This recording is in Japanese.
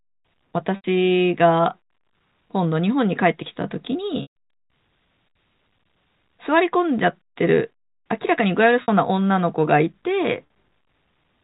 私が今度日本に帰ってきたときに、座り込んじゃってる、明らかに具合悪そうな女の子がいて、